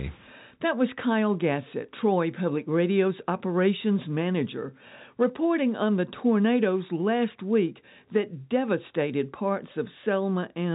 me that was Kyle Gassett, Troy Public Radio's operations manager, reporting on the tornadoes last week that devastated parts of Selma and